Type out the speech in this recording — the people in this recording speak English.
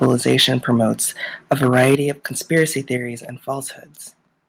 Globalization promotes a variety of conspiracy theories and falsehoods.